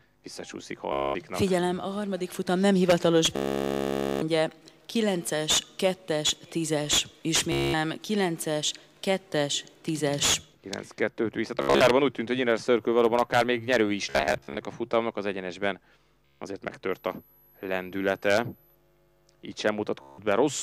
visszacsúszik harmadiknak. Figyelem, a harmadik futam nem hivatalos sorrendje, 9-es, 2-es, 10-es, ismétlem, 9-es, 2-es, 10-es. 9-2-t visz. Hát a kanyarban úgy tűnt, hogy Inner Circle valóban akár még nyerő is lehet ennek a futamnak, az egyenesben azért megtört a lendülete. Így sem mutatkozott be rosszul.